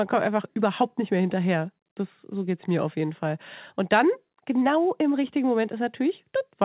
man kommt einfach überhaupt nicht mehr hinterher. Das, so es mir auf jeden Fall. Und dann genau im richtigen Moment ist natürlich das